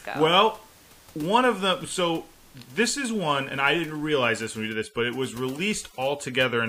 go. Well, one of them. So this is one, and I didn't realize this when we did this, but it was released all together in